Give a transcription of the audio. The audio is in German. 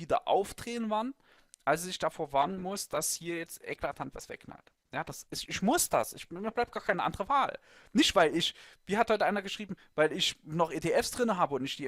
Wiederaufdrehen warnen, als ich davor warnen muss, dass hier jetzt eklatant was wegknallt. Ja, das ist, ich muss das. Ich, mir bleibt gar keine andere Wahl. Nicht, weil ich, wie hat heute einer geschrieben, weil ich noch ETFs drin habe und ich die